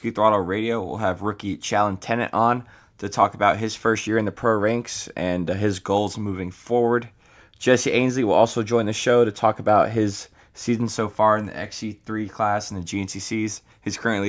Throttle Radio, we'll have rookie Challen Tennant on to talk about his first year in the pro ranks and his goals moving forward. Jesse Ainsley will also join the show to talk about his season so far in the XC3 class and the GNCCs. He currently